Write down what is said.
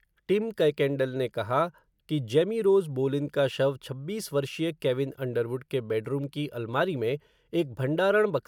Tim Kuykendall ने कहा कि जेमी रोज़ बोलिन का शव छब्बीस वर्षीय केविन अंडरवुड के बेडरूम की अलमारी में एक भंडारण